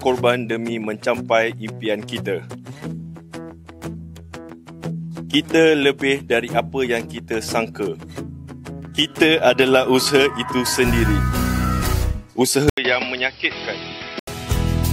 berkorban demi mencapai impian kita kita lebih dari apa yang kita sangka kita adalah usaha itu sendiri usaha yang menyakitkan